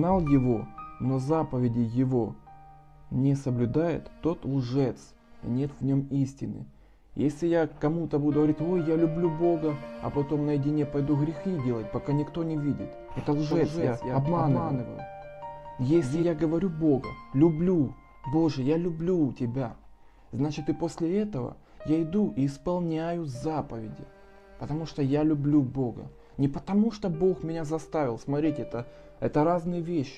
его, но заповеди его не соблюдает, тот лжец, нет в нем истины. Если я кому-то буду говорить, ой, я люблю Бога, а потом наедине пойду грехи делать, пока никто не видит, это лжец, я обманываю. Если я говорю Бога, люблю, Боже, я люблю Тебя, значит и после этого – я иду и исполняю заповеди, потому что я люблю Бога. Не потому что Бог меня заставил. Смотрите, это, это разные вещи.